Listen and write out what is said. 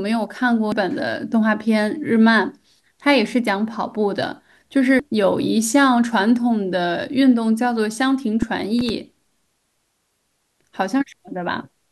没有看过本的动画片日漫，它也是讲跑步的。就是有一项传统的运动叫做箱庭传艺，好像是的吧？